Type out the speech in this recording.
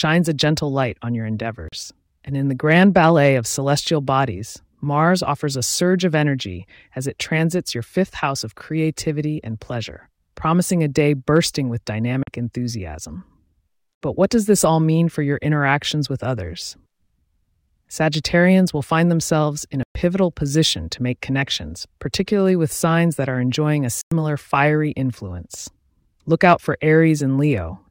shines a gentle light on your endeavors. And in the grand ballet of celestial bodies, Mars offers a surge of energy as it transits your fifth house of creativity and pleasure, promising a day bursting with dynamic enthusiasm. But what does this all mean for your interactions with others? Sagittarians will find themselves in a pivotal position to make connections, particularly with signs that are enjoying a similar fiery influence. Look out for Aries and Leo,